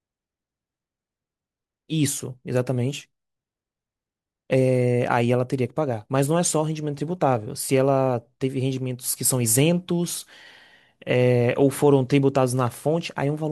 isso, exatamente. é, aí ela teria que pagar. Mas não é só rendimento tributável. Se ela teve rendimentos que são isentos, é, ou foram tributados na fonte, aí é um valor